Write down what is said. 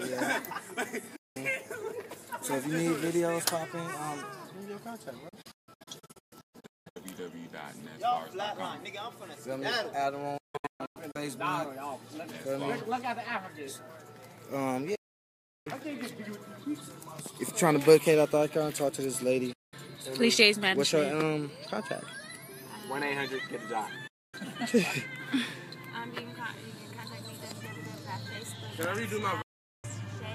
video. I mean, so if you need videos popping, um, give your contact, bro www.netsbars.com. Nigga, I'm finna Add on um, Facebook. look at the Africans. Um, yeah, if you're trying to book K Dot the Ikon, talk to this lady. Cliches man. What's your um contact? 1 800 get a job. um, you can, con- you can contact me Can I redo my